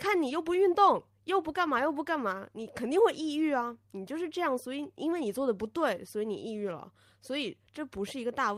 看你又不运动，又不干嘛，又不干嘛，你肯定会抑郁啊。你就是这样，所以因为你做的不对，所以你抑郁了。所以这不是一个大